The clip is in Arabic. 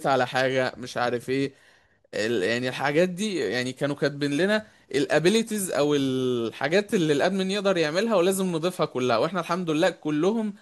على حاجة مش عارف ايه ال- يعني الحاجات دي يعني كانوا كاتبين لنا الابيليتيز او الحاجات اللي الادمن يقدر يعملها ولازم نضيفها كلها واحنا الحمد لله كلهم